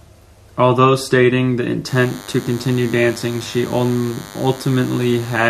Although stating the intention to continue dancing, she ultimately had